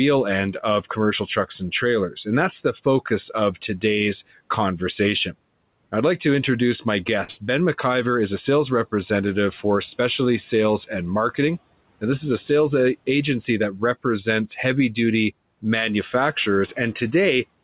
wheel end of commercial trucks and trailers, and that's the focus of today's conversation. I'd like to introduce my guest. Ben McIvor is a sales representative for specialty sales and marketing now, this is a sales agency that represents heavy duty manufacturers. And today,